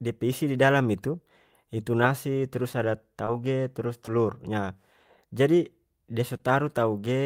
dia pe isi di dalam itu- itu nasi trus ada tauge trus tlur nyah jadi dia so taru tauge